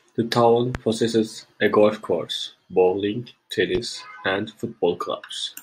The town possesses a golf course, bowling, tennis and football clubs.